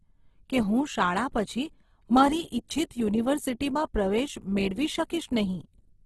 કે હું શાળા પછી મારી ઇચ્છિત યુનિવર્સિટીમાં પ્રવેશ મેળવી શકીશ નહીં.